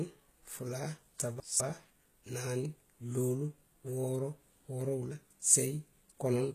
fula, saba, naani. luulu, wooro, woorowula, seyi, kononto,